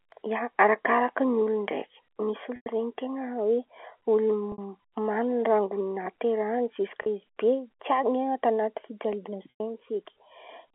ia, arakaràka ny olo ndraiky, misy olo zen̈y ten̈a hoe olo manan̈a rango nahatrahany ziska izy be tsiary niain̈ana tanaty fijaliana be zen̈y feky;